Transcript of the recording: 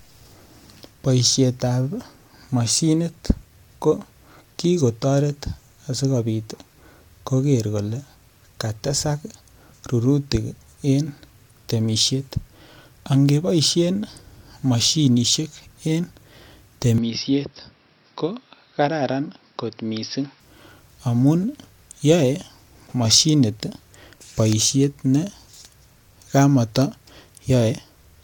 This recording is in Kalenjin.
boisyeet ab moshinit ko kigotoreet sigobiit kogeer kole katesak rurutik en temisyeet, ak ngeboisheen moshinisyeek en temisyeet ko kararan kot mising amun yoe moshinit iih boisheet ne kamoto yoe